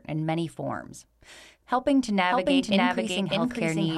in many forms. Helping to navigate increasing healthcare needs